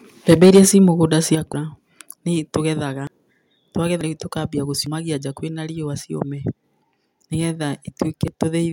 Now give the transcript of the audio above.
Mbembe ĩria ci mũgũnda ciakũra, nĩ i tũgethaga. Twagetha rĩu tũkambia gũciumagia nja kwĩna riua ciũme, nĩgetha ituĩke, tũthĩithie